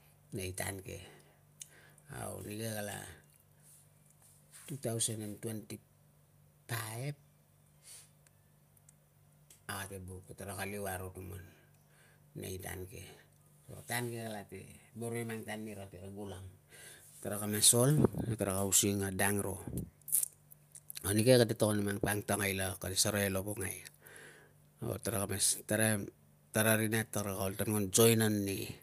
nei tan ke. Au, nike kala two thousand twenty five, ate buk ta taraka liu aro tuman nei tan ke. Tan ke kalate boro i mang tan nira ti kara gulang. Taraka mas ol na taraka using a dang ro. Nike kate togon a mang poi angtangai lak kate sarai e lovongai a taraka mas taraim ta ri nat tara ol ta nguan join an ni.